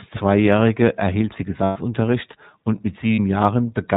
als Zweijährige erhielt sie Gesangsunterricht und mit sieben Jahren begannen